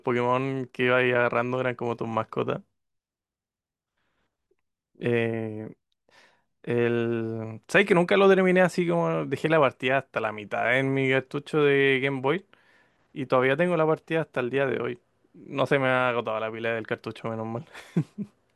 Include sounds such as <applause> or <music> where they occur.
Pokémon que iba ahí agarrando eran como tus mascotas. Eh, el... ¿Sabes que nunca lo terminé así como dejé la partida hasta la mitad en mi cartucho de Game Boy? Y todavía tengo la partida hasta el día de hoy. No se me ha agotado la pila del cartucho, menos mal. <laughs>